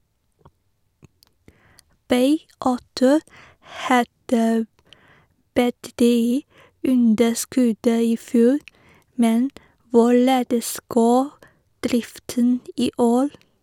- Bay Auto hadde betydelig underskudd i fjor, men hvorledes går driften i år?